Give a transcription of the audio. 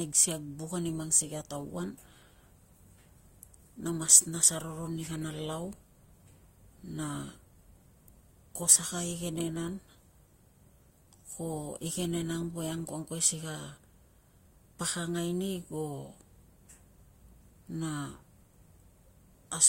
nig si kag buk ani mang sikei a tauan, na mas nas aroron ani kana lau na ko saka igenen an, ko igeneng ang voiang ka angkuai si ka pakangai nig o na